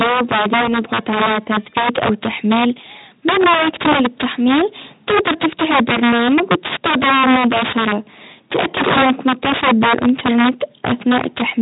عليه وبعدين اضغط على تثبيت او تحميل بعد ما يكتمل التحميل تجدر تفتح البرنامج وتستخدمه مباشرة تأكد انك متصل بالانترنت اثناء